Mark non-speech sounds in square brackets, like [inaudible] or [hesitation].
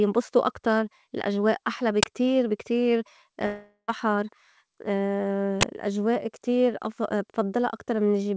بينبسطو أكتر الأجواء أحلى بي- كتير- بي كتير [hesitation] بالبحر [hesitation] الأجواء كتير أف- بفضّلا أكتر من